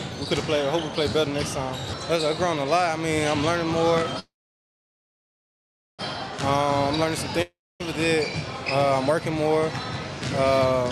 We could have played. I hope we play better next time. I've grown a lot. I mean, I'm learning more. Um, I'm learning some things never did. Uh, I'm working more. Uh,